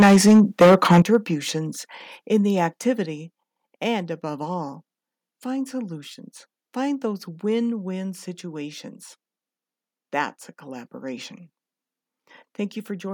recognizing their contributions in the activity, and above all, find solutions. Find those win win situations. That's a collaboration. Thank you for joining